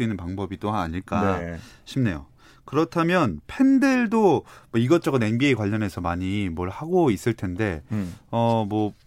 있는 방법이 또 아닐까 네. 싶네요. 그렇다면 팬들도 뭐 이것저것 NBA 관련해서 많이 뭘 하고 있을 텐데 음. 어뭐